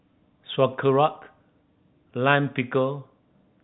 Sauerkraut Lime Pickle